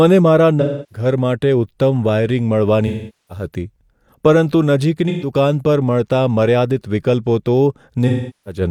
મને મારા ઘર માટે ઉત્તમ વાયરિંગ મળવાની હતી, પરંતુ નજીકની દુકાન પર મળતાં મર્યાદિત વિકલ્પો તો નિરાશાજનક